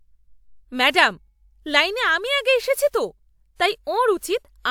madam, লাইনে আমি আগে এসেছি তো, তাই ওঁর উচিত